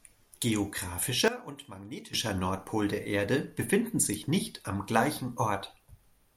Geographischer und magnetischer Nordpol der Erde befinden sich nicht am gleichen Ort.